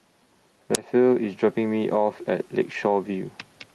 Rafe IS dropping Me off At Lakeshore View